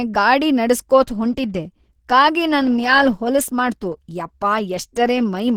ಗಾಡಿ ನಡಸ್ಕೋತ್ ಹೊಂಟಿದ್ದೆ‌ ಕಾಗಿ ನನ್‌ ಮ್ಯಾಲೇ ಹೊಲಸ್‌ ಮಾಡ್ತು ಯಪ್ಪಾ ಎಷ್ಟರೆ ಮೈ